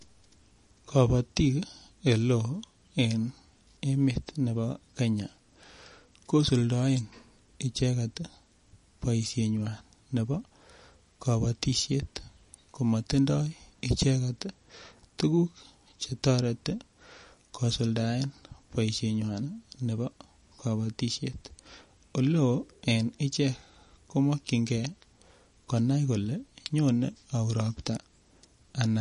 Kobotik ele en emet nebo kenya kosuldoen icheget boishenywan nebo kobotishet komo tindo icheget ii tuguk che toreti kosuldaen boishenywan nebo kobotishet. Ole oo en ichek komokyin gee konai kolee nyone ouu ropta anan